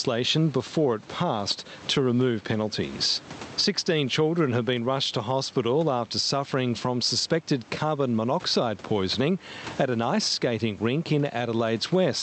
legislation before it passed to remove penalties. 16 children have been rushed to hospital after suffering from suspected carbon monoxide poisoning at an ice skating rink in Adelaide's West.